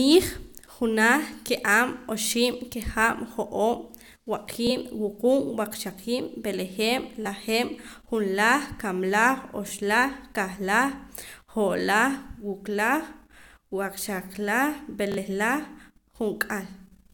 Miij junaj kiab' oxib' kiajab' jo'oob' waqiib' wuquub' waqxaqiib' b'elejeeb' lajeeb' junlaj kab'laj oxlaj kajlaj jo'laj wuqlaj waqxaqlaj b'elejlaj junk'ahl